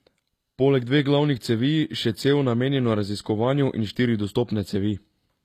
Poleg dveh glavnih cevi še cev namenjeno raziskovanju in štiri dostopne cevi.